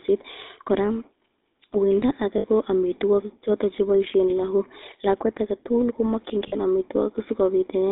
kasit uindo koraa eng amitwokik choton cheboisyen lagok, lakwet ake tukul komakyinke amitwokik sikobit